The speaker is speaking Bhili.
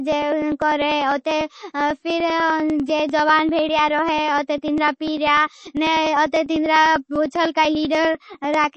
जे करे। अते फिर जवान भेडिया रोहे। अते तीन रा पीड़िया ने अते तीन रा पुछल काई लीडर राखे